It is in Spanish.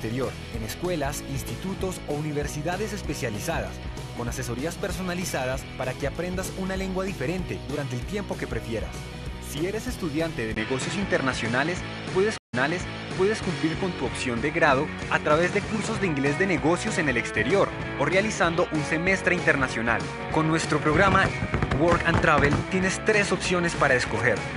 exterior, en escuelas, institutos o universidades especializadas con asesorías personalizadas para que aprendas una lengua diferente durante el tiempo que prefieras. Si eres estudiante de negocios internacionales, puedes cumplir con tu opción de grado a través de cursos de inglés de negocios en el exterior o realizando un semestre internacional. Con nuestro programa Work and Travel tienes tres opciones para escoger.